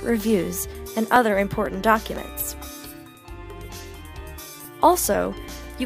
reviews, and other important documents. Also, you